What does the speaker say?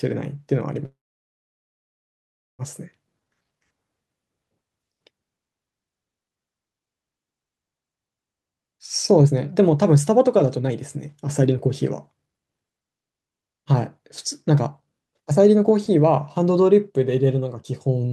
れないっていうのはありますね。そうですね。でも多分スタバとかだとないですね。朝入りのコーヒーは。はい。普通、なんか、朝入りのコーヒーはハンドドリップで入れるのが基本